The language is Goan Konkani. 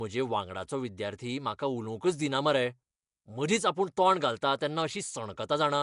म्हजे वांगडचो विद्यार्थी म्हाका उलोवंकच दिना मरे, मदींच आपूण तोंड घालता तेन्ना अशी सणकता जाणा.